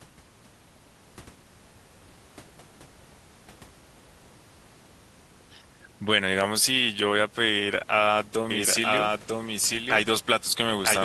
Bueno, digamos si yo voy a pedir a domicilio, hay dos platos que me gustan mucho,